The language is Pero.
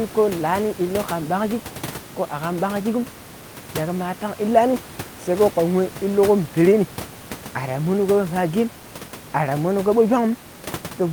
ko Laani inluko kan ɓangh shik ko akan ɓangh shik daga matan inlaani sai ko kanwai inlukon pereeni ari muri wu magim ari muri kobe shom ta